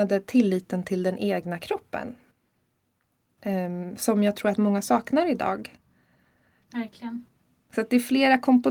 tilliten till den egna kroppen um, som jag tror att många saknar idag. Verkligen. Så det är flera